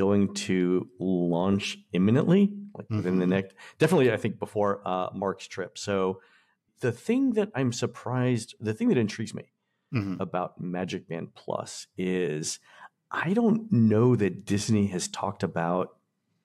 going to launch imminently, like mm-hmm. within the next, definitely, I think, before uh, Mark's trip. So the thing that I'm surprised, the thing that intrigues me mm-hmm. about Magic Band Plus is I don't know that Disney has talked about